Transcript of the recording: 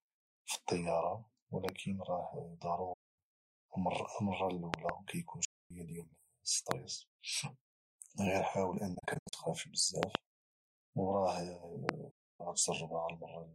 في الطيارة ولكن راه ضروري المرة لولة كيكون شوية ديال السطريس غير حاول انك متخافش بزاف او راه غير غتجربها المرة لولى